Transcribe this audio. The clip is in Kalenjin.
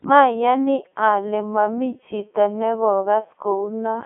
mayani ale mami chito ne kokas kou noe